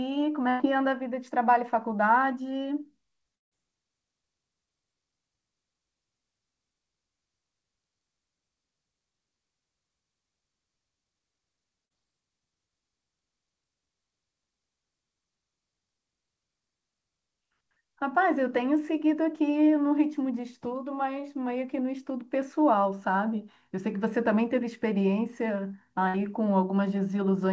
aí? Como é que anda a vida de trabalho e faculdade? Rapaz, eu tenho seguido aqui no ritmo de estudo, mas meio que no estudo pessoal, sabe? Eu sei que você também teve experiência aí com algumas desilusões